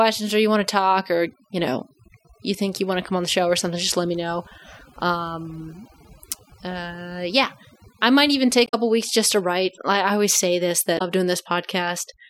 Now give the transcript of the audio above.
questions or you want to talk or you know you think you want to come on the show or something, just let me know. Um, uh, yeah. I might even take couple weeks just to write. I always say this that love doing this podcast,